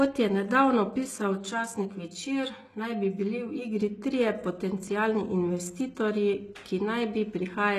Kot je nedavno pisal časnik Večer, naj bi bili v igri trije potencialni investitorji, ki naj bi prihajali